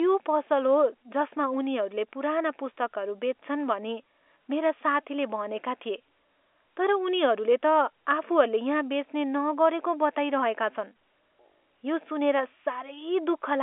त्यो पसल हो जसमा उनीहरूले पुराना पुस्तकहरू बेच्छन् भनी मेरा साथीले भनेका थिए तर उनीहरूले त आफूहरूले यहाँ बेच्ने नगरेको बताइरहेका छन्। यो सुनेर साह्रै दुःख